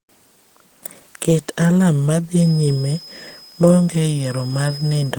Ket alarm madhi nyime maonge yiero mar nindo